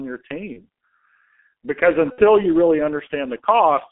your team? Because until you really understand the cost, you